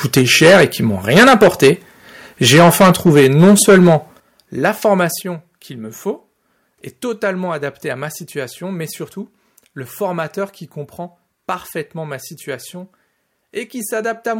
coûté cher et qui m'ont rien apporté, j'ai enfin trouvé non seulement la formation qu'il me faut, et totalement adaptée à ma situation, mais surtout le formateur qui comprend parfaitement ma situation et qui s'adapte à